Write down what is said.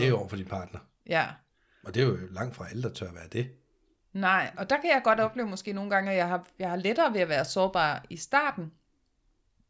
Det er jo over for din partner. Ja. Og det er jo langt fra alle, der tør at være det. Nej, og der kan jeg godt opleve måske nogle gange, at jeg har, jeg har lettere ved at være sårbar i starten.